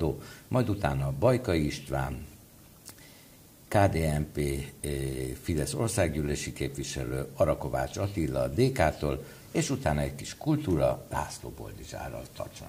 majd utána Bajka István, KDNP eh, Fidesz országgyűlési képviselő, Arakovács Attila a DK-tól, és utána egy kis kultúra László Boldizsárral tartsanak